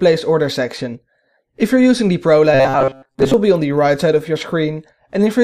place order section. If you're using the pro layout this will be on the right side of your screen and if you're